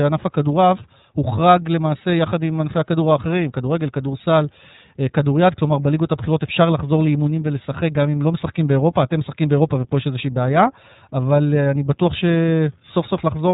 שענף הכדורעף הוחרג למעשה יחד עם ענפי הכדור האחרים, כדורגל, כדורסל, אה, כדוריד, כלומר בליגות הבכירות אפשר לחזור לאימונים ולשחק גם אם לא משחקים באירופה, אתם משחקים באירופה ופה יש איזושהי בעיה, אבל אני בטוח שסוף סוף לחזור